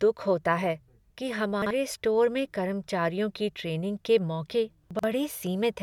दुख होता है कि हमारे स्टोर में कर्मचारियों की ट्रेनिंग के मौके बड़े सीमित